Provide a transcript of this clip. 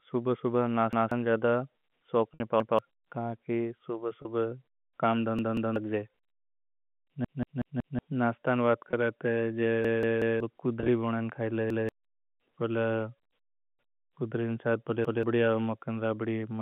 सुबह सुबह नास्तान ज़्यादा। सोख निपाले कि सुब सुब काम दन्दर लग जए। नास्तान वात कर रहते हैं। ज़्यादा सुबसुब कुदरी बुने न खाईले ले कुदरी। ना साथ रबड़ी मकान रबड़ी